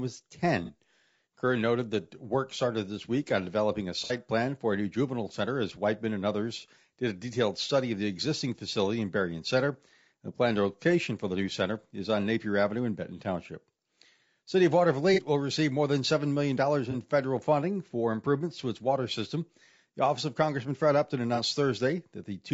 was 10. Kerr noted that work started this week on developing a site plan for a new juvenile center as Whiteman and others did a detailed study of the existing facility in Berrien Center. The planned location for the new center is on Napier Avenue in Benton Township. City of Watervliet will receive more than $7 million in federal funding for improvements to its water system. The office of Congressman Fred Upton announced Thursday that the two